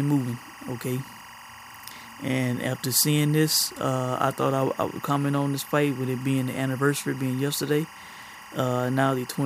and moving. Okay. And after seeing this, uh, I thought I, would comment on this fight with it being the anniversary, being yesterday. Uh, now the